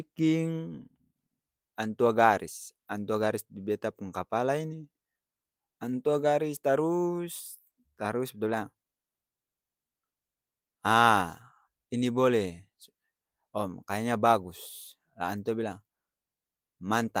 biking, antua garis, antua garis di beta pung kapala ini, antua garis tarus tarus b'lang aa ini bole, om kaya nya bagus la antua bilang, maantap